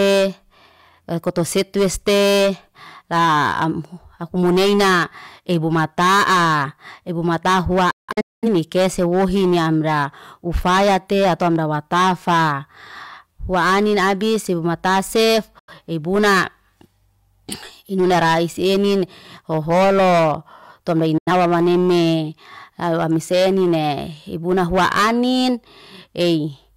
watowo setweste, laa am hum hafmu neina, ebumataa. Ebumata hua anin, ikese wohin ni amra. Ufaya te atau amra watafa, hua anin abis sebumatasef ebuna, inonaira esynin hoholo, tomra inawa maneme aww wesene ne, hibuna hua anin ey.